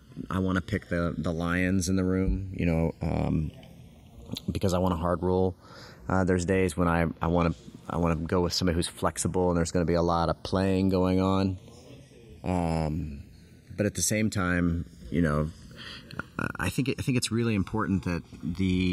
I want to pick the the lions in the room. You know, um, because I want a hard rule. Uh, there's days when I I want to I want to go with somebody who's flexible and there's going to be a lot of playing going on. Um, but at the same time, you know, I think I think it's really important that the